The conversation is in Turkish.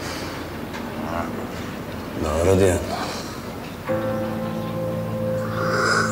Doğru diyorsun.